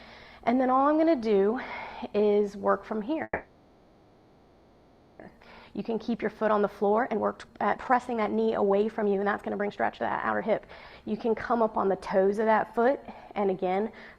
And then all I'm gonna do is work from here. You can keep your foot on the floor and work at pressing that knee away from you, and that's gonna bring stretch to that outer hip. You can come up on the toes of that foot, and again,